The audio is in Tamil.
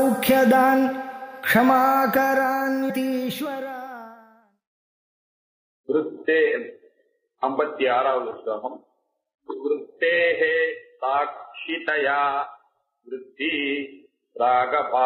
क्षमाकरान्यतीश्वरा वृत्ते अंबत्यारा ஆறாவது ஸ்லோகம் விருத்தேகே சாட்சிதயா விருத்தி